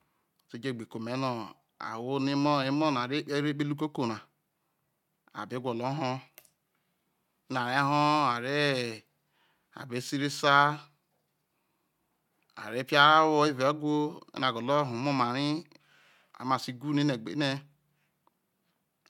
ate jegbe ke ome no ahwo no emo emo na arro ekpehre okoko na abe gwolo ho no are no are abe sa iresa arro epia wo evao ewho no a gwolo ino a gwolo nai no omoma ra ma must who no ene gbe ne